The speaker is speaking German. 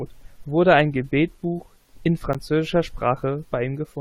wurde ein Gebetbuch in französischer Sprache bei ihm